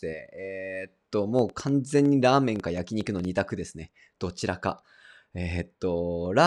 て。えー、っと、もう完全にラーメンか焼肉の2択ですね。どちらか。えー、っと、ラ